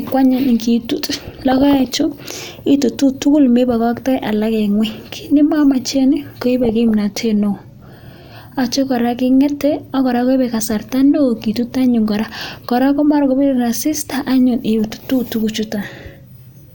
kwanyun kitut logoek Che itutu tugul mebakaktai alak en ngweny memamachen komache kimnatet neon yache koraa kongeten akoraa koibe kasarta neon kitut anyun koraa koraa komara kobir asista anyun itutu tuguk chuton